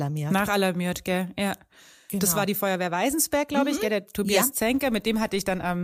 Nachalarmiert, gell, ja. Genau. Das war die Feuerwehr Weisensberg, glaube ich, mhm. gell, der Tobias ja. Zenker, mit dem hatte ich dann am